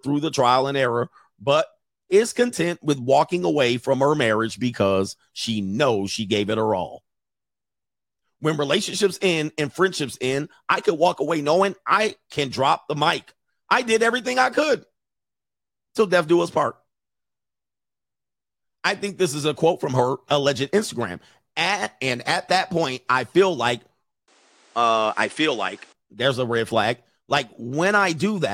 through the trial and error, but is content with walking away from her marriage because she knows she gave it her all. When relationships end and friendships end, I could walk away knowing I can drop the mic. I did everything I could till death do us part. I think this is a quote from her alleged Instagram. At, and at that point, I feel like, uh, I feel like there's a red flag. Like when I do